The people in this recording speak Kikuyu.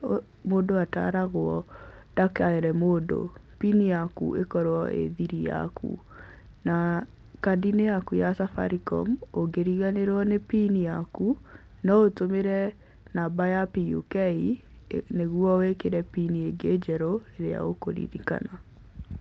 mũndũ ataragwo ndakere mũndũ, pin yaku ĩkorwo ĩ thiri yaku. Na kandi-inĩ yaku ya safaricom ũngĩriganĩrwo nĩ pin yaku, no ũtũmĩre namba ya PUK nĩguo wĩkĩre pin ĩngĩ njerũ ĩrĩa ũkũririkana.